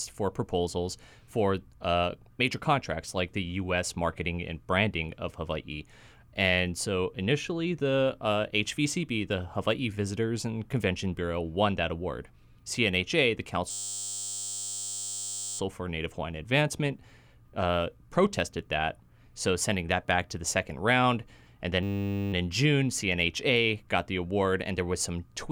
for proposals for uh, major contracts like the U.S. marketing and branding of Hawaii. And so initially, the HVCB, uh, the Hawaii Visitors and Convention Bureau, won that award. CNHA, the Council for Native Hawaiian Advancement, uh, protested that, so sending that back to the second round. And then in June, CNHA got the award, and there was some